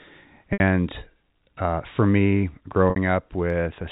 And uh, for me, growing up with a